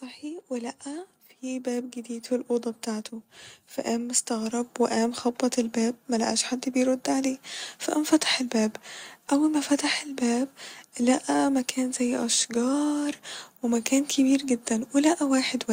صحي ولقى في باب جديد ف الاوضة بتاعته فقام مستغرب وقام خبط الباب ملقهاش حد بيرد عليه فقام فتح الباب أول ما فتح الباب لقى مكان زي أشجار ومكان كبير جدا ولقى واحد